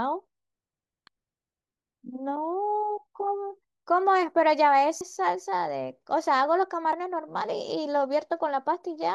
No, ¿cómo, cómo es? Pero ya ves, es salsa de, o sea, hago los camarones normales y, y lo vierto con la pasta y ya,